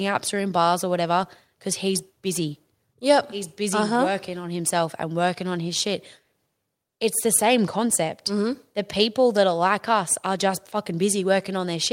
apps or in bars or whatever because he's busy. Yep, he's busy uh-huh. working on himself and working on his shit." It's the same concept. Mm-hmm. The people that are like us are just fucking busy working on their